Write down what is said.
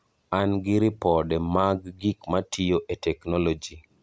An gi ripode mag gik matiyo e teknoloji.